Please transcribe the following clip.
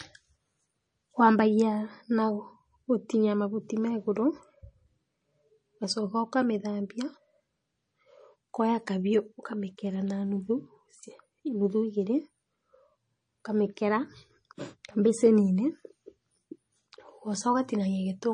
Wambagia na gũtinia mahuti me igũrũ, ũgacoka ũkamĩthambia, ũkoya kahiũ ũkamĩkera na nuthu, inuthu igĩrĩ, ũkamĩkera kabicĩninĩ, ũgoca ũkatinania gĩtũngũru